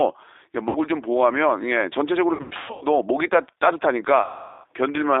목을 좀 보호하면 예, 전체적으로 좀 추워도 목이 따, 따뜻하니까 견딜만